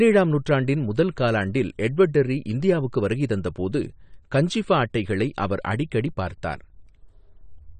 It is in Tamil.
பதினேழாம் நூற்றாண்டின் முதல் காலாண்டில் எட்வர்ட் டெர்ரி இந்தியாவுக்கு வருகை தந்தபோது, கஞ்சிஃபா அட்டைகளை அவர் அடிக்கடி பார்த்தார்.